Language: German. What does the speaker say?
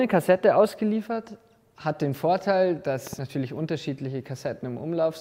Kassette ausgeliefert, hat den Vorteil, dass natürlich unterschiedliche Kassetten im Umlauf